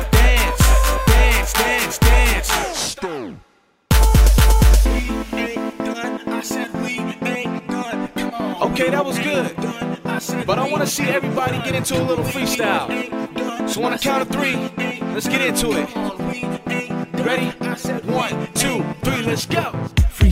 Okay, that was good. But I want to see everybody get into a little freestyle. So on the count of three, let's get into it. Ready? One, two, three, let's go.